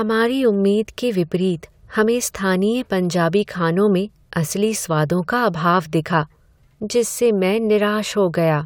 हमारी उम्मीद के विपरीत हमें स्थानीय पंजाबी खानों में असली स्वादों का अभाव दिखा जिससे मैं निराश हो गया।